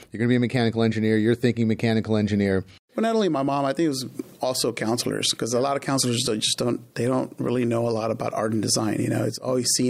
you're going to be a mechanical engineer. You're thinking mechanical engineer. Well, not only my mom, I think it was also counselors because a lot of counselors just don't they don't really know a lot about art and design. You know, it's always seen